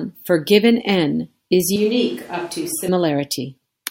for given "n", is unique up to similarity.